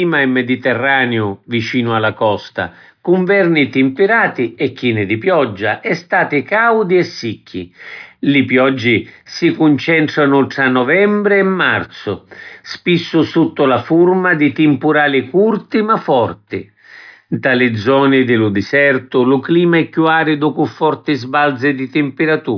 è mediterraniu vicinu a la costa, cu nverni timpirati e chini di pioggi e stati caudi e sicchi. Li pioggi si cuncentranu tra nuvembri e marzu, spissu sutta la furma di timpurali curti ma forti. Nta li zoni di lu disertu lu clima è chiù aridu cu forti sbalzi di timpiratura.